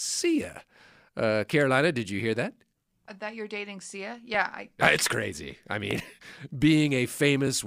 Sia. Uh, Carolina, did you hear that? Uh, that you're dating Sia? Yeah. I... Uh, it's crazy. I mean, being a famous,